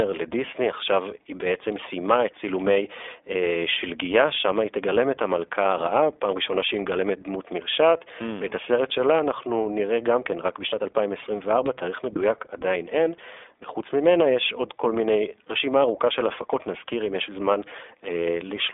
לדיסני, עכשיו היא בעצם סיימה את צילומי שלגיה, שם היא תגלם את המלכה הרעה, פעם ראשונה שהיא מגלמת דמות מרשעת, mm. ואת הסרט שלה אנחנו נראה גם כן רק בשנת 2024, תאריך מדויק עדיין אין, וחוץ ממנה יש עוד כל מיני, רשימה ארוכה של הפקות, נזכיר אם יש זמן אה, לשלושה